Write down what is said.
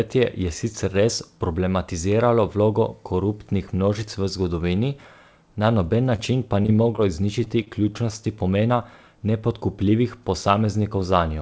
je sicer res problematiziralo vlogo koruptnih množic v zgodovini, na noben način pa ni moglo izničiti ključnosti pomena nepodkupljivih posameznikov zanjo.